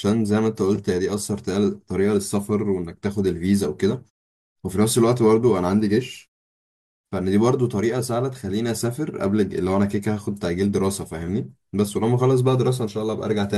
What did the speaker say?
عشان زي ما انت قلت هي دي اثر تقل- طريقة للسفر وانك تاخد الفيزا وكده وفي نفس الوقت برضو انا عندي جيش فان دي برضو طريقة سهلة تخليني اسافر قبل الج- اللي هو انا كده كده هاخد تأجيل دراسة فاهمني بس ولما اخلص بقى دراسة ان شاء الله ابقى ارجع